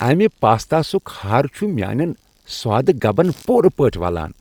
امہ پاستا سک ہَر چھُ میانین سوادٕ گبن پُورٕ پٲٹھۍ ولان۔